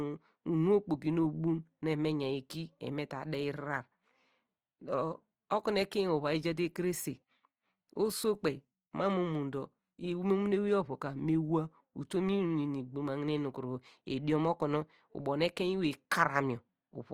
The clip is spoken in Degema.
unu okpoki nu obu nu eva me yanyi eki wa me ta de lhrar, dor okunu ekein ewey ova yi ja te krese oso kpe mam omo dor imomimi ewey ovu ka me wua utum lnum nu igbulamagne nu ldiom okunu, ubo ekein ewey karam yor ova